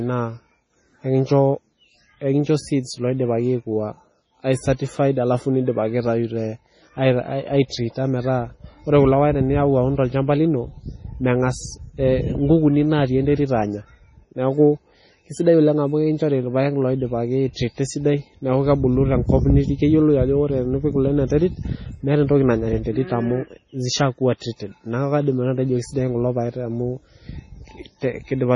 naa ekincho seeds naidipaki ai certified alafu nidipaki aitayu te aitriita metaa wore kulo paek teniyau aun tolchamba lino, mengas inkukuni naatii enterit aanya. Neeku kesidai oleng' amu ekinchori irpaek loidipaki aitriita esidai, neeku kebulu tenkop nitii , keyioloi ajo wore tenipik kulo inia terit meeta entoki nanya tenterit amu zishiakuwa treated. Neeku kaidim nanu atejo kaisidan kulo paek amu kidipaki